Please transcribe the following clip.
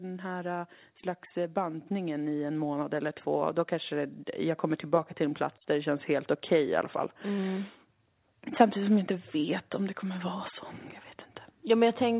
den här äh, slags äh, bantningen i en månad eller två. Då kanske jag kommer tillbaka till en plats där det känns helt okej okay, i alla fall. Mm. Samtidigt som jag inte vet om det kommer vara så. Jag vet inte. Ja, men jag tänker